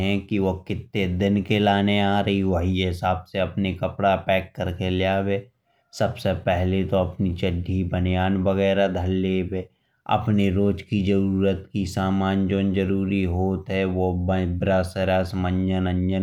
कहे कि बो कित्ते दिन के लाने अउत। ही बही हीअब से अपने कपड़ा पैक करके लेलाबे। सबसे पहिले तो अपने चड्डी। बनियान बगेरा धर लए अउर अपने जउन रोज को जरूरत को सामान होत है। मंजन